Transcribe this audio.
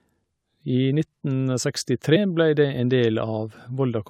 I nitten sekstitre ble det en del av Volda